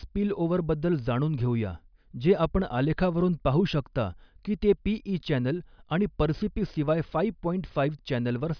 spillover बद्दल जाणून घेऊया जे आपण आलेखावरुन पाहू शकता की ते पीइ चॅनल आणि PerCP Cy five point five चॅनेलवर